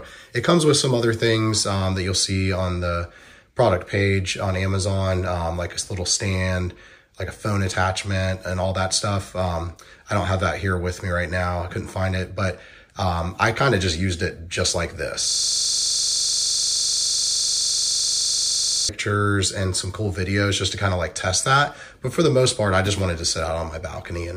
it comes with some other things um, that you'll see on the product page on Amazon, um, like a little stand, like a phone attachment and all that stuff. Um, I don't have that here with me right now. I couldn't find it, but um, I kind of just used it just like this. pictures and some cool videos just to kind of like test that. But for the most part, I just wanted to sit out on my balcony and,